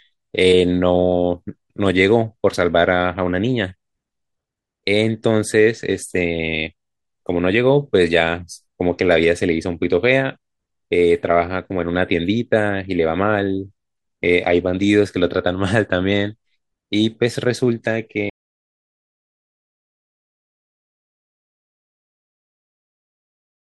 eh, no, no llegó por salvar a, a una niña. Entonces, este, como no llegó, pues ya como que la vida se le hizo un poquito fea. eh, trabaja como en una tiendita y le va mal. eh, hay bandidos que lo tratan mal también. Y pues resulta que